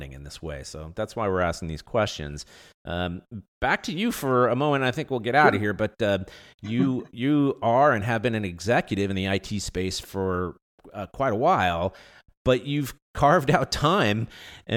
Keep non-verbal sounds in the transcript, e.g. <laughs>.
in this way. So that's why we're asking these questions. Um, back to you for a moment. I think we'll get out of here. But uh, you <laughs> you are and have been an executive in the IT space for uh, quite a while but you've carved out time